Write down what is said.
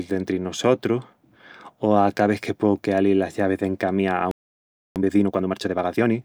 d'entri nusotrus, o a ca ves que pueu queá-li las llavis d'encá mía a un vezinu quandu marchu de vagacionis,